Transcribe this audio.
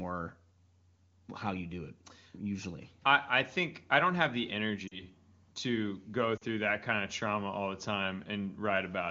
more how you do it usually? I, I think I don't have the energy to go through that kind of trauma all the time and write about